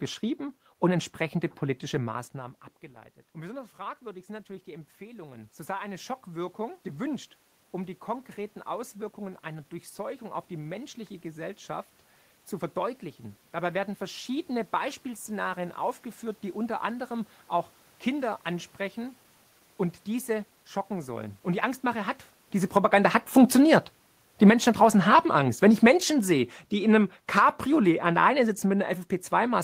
beschrieben und entsprechende politische Maßnahmen abgeleitet. Und besonders fragwürdig sind natürlich die Empfehlungen. So sei eine Schockwirkung gewünscht um die konkreten Auswirkungen einer Durchseuchung auf die menschliche Gesellschaft zu verdeutlichen. Dabei werden verschiedene Beispielszenarien aufgeführt, die unter anderem auch Kinder ansprechen und diese schocken sollen. Und die Angstmache hat, diese Propaganda hat funktioniert. Die Menschen da draußen haben Angst. Wenn ich Menschen sehe, die in einem Cabriolet alleine sitzen mit einer FFP2-Maske,